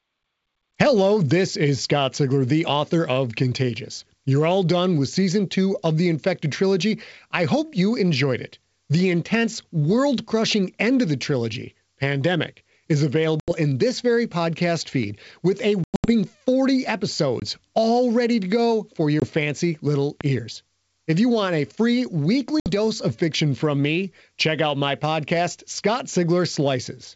Hello, this is Scott Sigler, the author of Contagious. You're all done with season two of the Infected Trilogy. I hope you enjoyed it. The intense, world crushing end of the trilogy, Pandemic, is available in this very podcast feed with a whopping 40 episodes all ready to go for your fancy little ears. If you want a free weekly dose of fiction from me, check out my podcast, Scott Sigler Slices.